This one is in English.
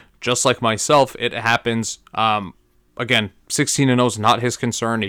Just like myself, it happens. Um, again, 16 and 0 is not his concern.